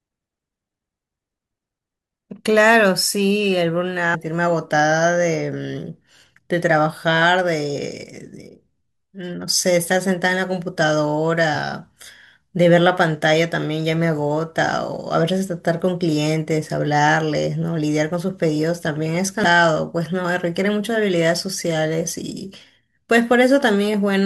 Claro, sí, el burnout, sentirme agotada de, mm, de trabajar, de, de, no sé, estar sentada en la computadora, de ver la pantalla también ya me agota, o a veces tratar con clientes, hablarles, ¿no? Lidiar con sus pedidos también es cansado, pues no, requiere muchas habilidades sociales pues por eso también es